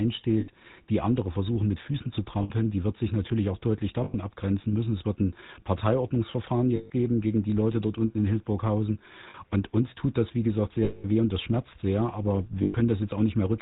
einsteht, die andere versuchen mit Füßen zu trampeln, die wird sich natürlich auch deutlich davon abgrenzen müssen. Es wird ein Parteiordnungsverfahren jetzt geben gegen die Leute dort unten in Hildburghausen. Und uns tut das, wie gesagt, sehr, weh und das schmerzt sehr, aber wir können das jetzt auch nicht mehr